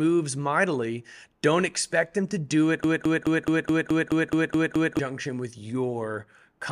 moves mightily, don't expect Him to do it conjunction with your